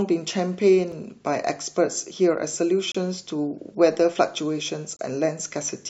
been champion by experts here as solutions to weather fluctuations and land scarcity